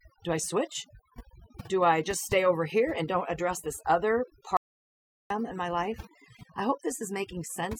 do I switch? Do I just stay over here and don't address this other part am in my life? I hope this is making sense